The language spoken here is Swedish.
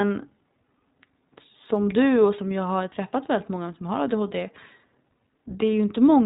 men som du och som jag har träffat väldigt många som har ADHD det är ju inte många